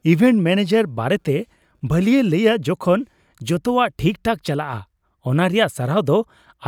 event manager ᱵᱟᱨᱮᱛᱮ ᱵᱷᱚᱞᱤᱭᱩᱢ ᱮ ᱞᱟᱹᱭᱟ ᱡᱚᱠᱷᱚᱱ ᱡᱚᱛᱚᱣᱟᱜ ᱴᱷᱤᱠᱴᱷᱟᱠ ᱪᱟᱞᱟᱜᱼᱟ ᱚᱱᱟ ᱨᱮᱭᱟᱜ ᱥᱟᱨᱦᱟᱣ ᱫᱚ